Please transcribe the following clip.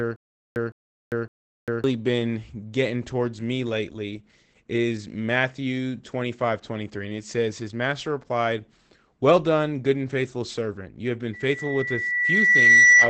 really been getting towards me lately, is Matthew 25 23. And it says, His master replied, Well done, good and faithful servant. You have been faithful with a few things. I